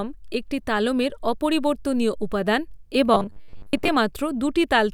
একটি তালমের অপরিবর্তনীয় উপাদান এবং এতে মাত্র দুটি তাল